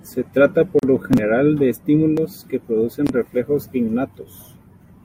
Se trata por lo general de estímulos que producen reflejos innatos.